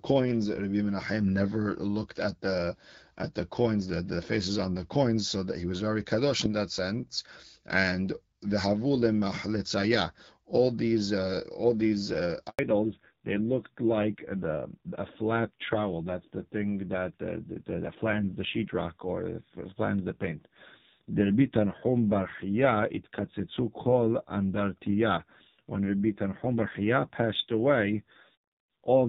coins. Rabbi Menachem never looked at the at the coins, the, the faces on the coins, so that he was very kadosh in that sense. And the havulim mahletzaya, all these uh, all these uh, idols they looked like the a flat trowel that's the thing that uh, that, that flattens the sheetrock or flattens the paint derbitan hum barhiya it katsetsu kol andartiya when Rabbi Tanhum Bar Hiya passed away, all